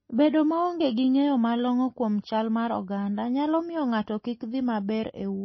Bedo maonge gi ng'eyo malong'o kuom chal mar oganda, nyalo miyo ng'ato kik dhi maber e